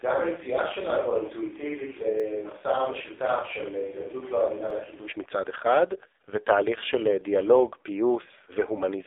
וגם היציאה שלנו האינטואיטיבית למסע משותף של התנגדות לא אלימה לכיבוש מצד אחד, ותהליך של דיאלוג, פיוס והומניזציה